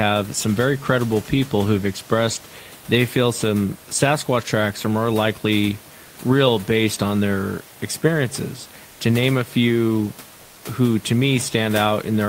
have some very credible people who've expressed they feel some Sasquatch tracks are more likely real based on their experiences. To name a few who to me stand out in their